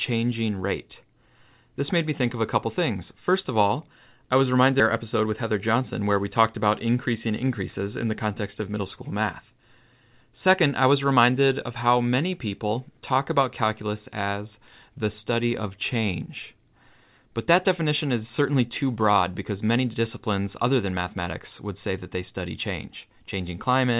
changing rate. This made me think of a couple things. First of all, I was reminded prior episode with Heather Johnson, where we talked about increasing increases in the context of middle school math. Second, I was reminded of how many people talk about calculus as the study of change. But that definition is certainly too broad because many disciplines other than mathematics would say that they study change changing climate,